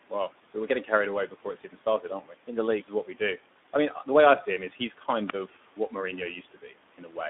Well, we were getting carried away before it's even started, aren't we? In the league. This is what we do. I mean, the way I see him is he's kind of what Mourinho used to be in a way.